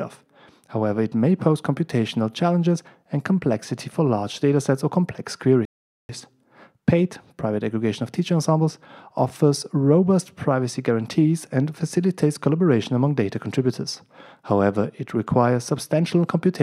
off. However, it may pose computational challenges and complexity for large datasets or complex queries. PATE, Private Aggregation of Teacher Ensembles, offers robust privacy guarantees and facilitates collaboration among data contributors. However, it requires substantial computational